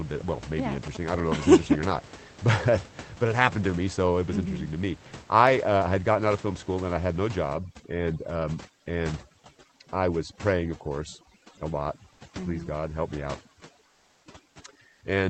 bit well maybe yeah. interesting i don't know if it's interesting or not but but it happened to me so it was mm-hmm. interesting to me i uh, had gotten out of film school and i had no job and um, and i was praying of course a lot mm-hmm. please god help me out and i